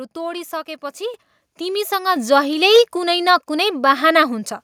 तोडिसकेपछि तिमीसँग जहिल्यै कुनै न कुनै बहाना हुन्छ।